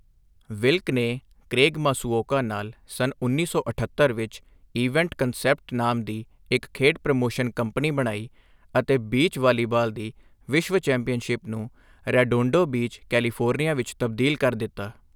ਵਿਲਕ ਨੇ Craig Masuoka ਨਾਲ ਸੰਨ ਉੱਨੀ ਸੌ ਅਠੱਤਰ ਵਿੱਚ, ਈਵੈਂਟ ਕਨਸੈਪਟਸ ਨਾਮ ਦੀ ਇੱਕ ਖੇਡ ਪ੍ਰਮੋਸ਼ਨ ਕੰਪਨੀ ਬਣਾਈ ਅਤੇ ਬੀਚ ਵਾਲੀਬਾਲ ਦੀ ਵਿਸ਼ਵ ਚੈਂਪੀਅਨਸ਼ਿਪ ਨੂੰ ਰੈਡੋਂਡੋ ਬੀਚ, ਕੈਲੀਫੋਰਨੀਆ ਵਿੱਚ ਤਬਦੀਲ ਕਰ ਦਿੱਤਾ।